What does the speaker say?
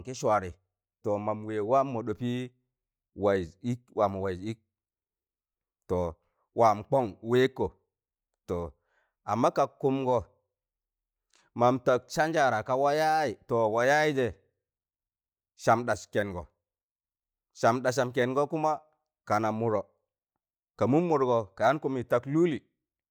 kị swaadị to mamu wẹz waa mmọ ɗọpị waịz ịk waamọ wẹịz ịk to waam kong wẹkkọ to amma kag kụmgọ mam tag sanjara ka wayayị to wayayị je sam ɗas kẹngọ sam ɗasam kengo kuma kana mụdọ ka muu mụdgọ ka yaan kumi tak lụụlị